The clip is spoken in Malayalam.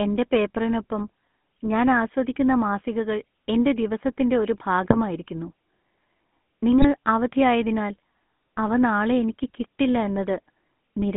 എന്‍റെ പേപ്പറിനൊപ്പം ഞാൻ ആസ്വദിക്കുന്ന മാസികകൾ എന്‍റെ ദിവസത്തിന്‍റെ ഒരു ഭാഗമായിരിക്കുന്നു. നിങ്ങൾ അവധിയായതിനാൽ അവ നാളെ എനിക്ക് കിട്ടില്ല എന്നത്